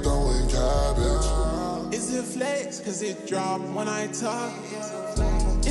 Is it flex? Cause it drop when I talk.